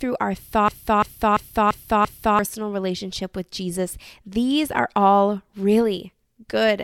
through our thoughts personal relationship with Jesus. These are all really good